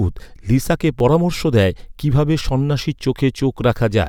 লিসাকে পরামর্শ দেয়, কিভাবে সন্ন্যাসীর চোখে চোখ রাখা যায়।